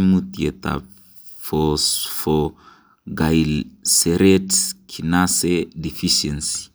koimutietab Phosphoglycerate kinase deficiency?